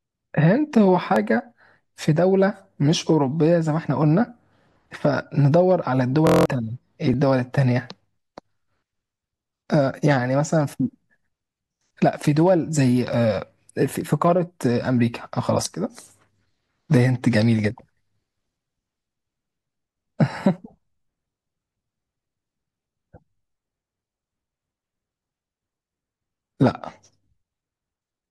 هنت هو حاجة في دولة مش أوروبية زي ما احنا قلنا فندور على الدول التانية ايه الدول التانية آه يعني مثلا في... لا في دول زي آه في, في قارة آه أمريكا آه خلاص كده ده هنت جميل جدا لا